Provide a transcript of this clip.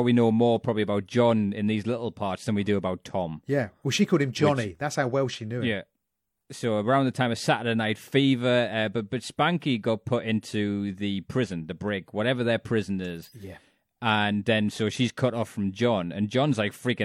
we know more probably about John in these little parts than we do about Tom. Yeah. Well, she called him Johnny. Which, that's how well she knew him. Yeah. So around the time of Saturday Night Fever, uh, but but Spanky got put into the prison, the brig, whatever their prison is. Yeah. And then so she's cut off from John, and John's like freaking